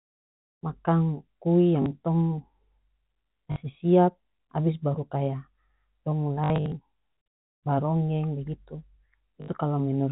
makang kui yang tong kase siap abis baru kaya tong mulai baronggeng begitu itu kalo menurut